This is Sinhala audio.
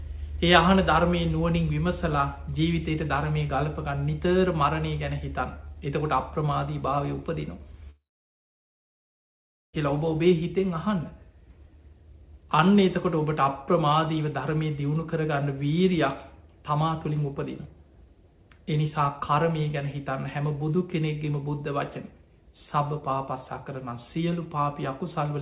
ඒ අහන ධර්මය නුවනින් විමසලා ජීවිතයට ධර්මය ගලපගන්න නිතර මරණය ගැන හිතන් එතකොට අප්‍රමාදී භාවය උපදිනවා. කියලා ඔබ ඔබේ හිතෙන් අහන්න. අන්න එතකොට ඔබට අප්‍රමාදීව ධර්මය දියුණු කරගන්න වීරයක් තමා තුළින් උපදින. එනිසා කරමය ගැන හිතන්න හැම බුදු කෙනෙක්ගෙම බුද්ධ වචන සබ පාපස්සා කරන සියලු පාපි අකු සල්වලින්